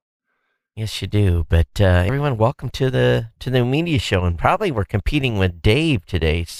Yes, you do. But uh, anyway, everyone, welcome to the to the media show, and probably we're competing with Dave today,